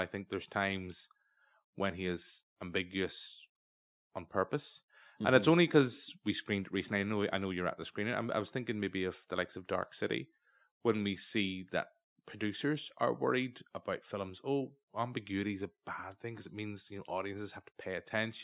I think there's times when he is ambiguous on purpose. Mm-hmm. And it's mm-hmm. only because we screened recently. I know, I know you're at the screening. I'm, i was thinking maybe of the likes of Dark City, when we see that producers are worried about films. Oh, ambiguity is a bad thing because it means you know audiences have to pay attention.